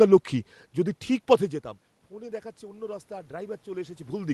না লক্ষ্মী, যদি ঠিক পথে যেতাম। ফোনে দেখাচ্ছে অন্য রাস্তা আর ড্রাইভার চলে এসেছে ভুল দিকে।